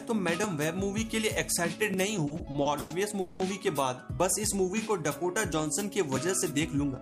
तो मैं Adam web movie के लिए एक्साइटेड नहीं हूँ मॉर्वियस मूवी के बाद बस इस मूवी को डकोटा जॉनसन की वजह से देख लूंगा